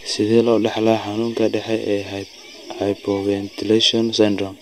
Sidee loo dhaxlaa xanuunka dhexe ee hypoventilation syndrome?